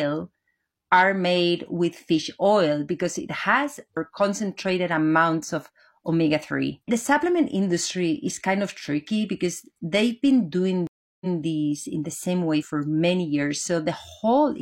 aisle are made with fish oil because it has concentrated amounts of omega 3. The supplement industry is kind of tricky because they've been doing these in the same way for many years. So the whole